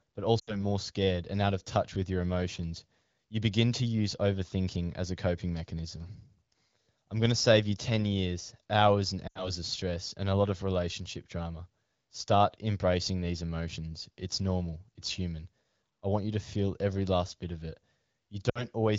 but also more scared and out of touch with your emotions. You begin to use overthinking as a coping mechanism. I'm going to save you 10 years, hours and hours of stress, and a lot of relationship drama. Start embracing these emotions. It's normal, it's human. I want you to feel every last bit of it. You don't always